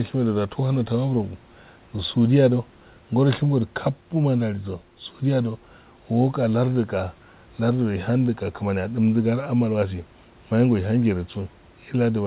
shemu-shem do da utuhun tawabu rogu usodiyola ngoroishengodo kapma ndalido suchyalo woga lardiya-lardiro ehandiqa kima adindama ilwasi mayingo ehangiro se illah dibal